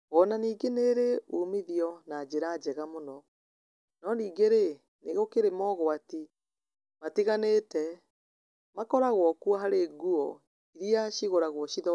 ona ningĩ nĩ ĩrĩ umithio na njĩra njega mũno. No ningĩ rĩ nĩ kũrĩ mogwati matiganĩte makoragwo kuo harĩ nguo irĩa cigũragwo